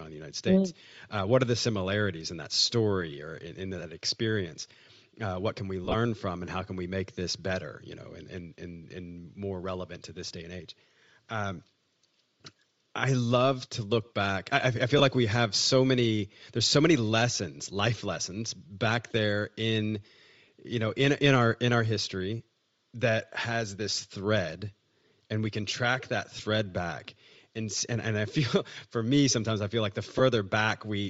on in the united mm. states uh, what are the similarities in that story or in, in that experience uh, what can we learn from and how can we make this better you know and and and, and more relevant to this day and age um, I love to look back. I, I, feel like we have so many. There's so many lessons, life lessons, back there in, you know, in in our in our history, that has this thread, and we can track that thread back. And and and I feel for me sometimes I feel like the further back we